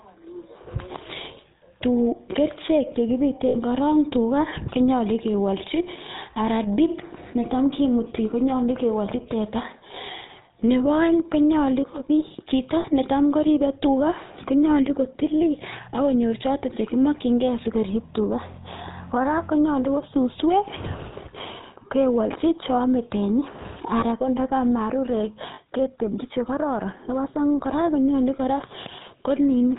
Kerichek che kibiten korong tuga, konyolu kewolchi anan dip netam kimuti konyolu kewolchi teta nebo oeng konyolu ko chito netam koribe teta konyolu kotilil ak konyor choto chekimokinge asikorib tuga. Kora konyolu ko suswek kewolchhi che ame tenyi anan ndo ko marurek ketemchi che kororon. Nebo somok kora konyolu kora